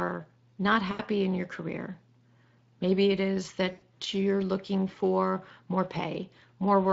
are not happy in your career, maybe it is that you're looking for more pay, more